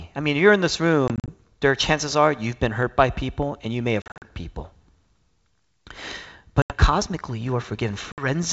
I mean, you're in this room, there are chances are you've been hurt by people and you may have hurt people. But cosmically, you are forgiven. Forensically,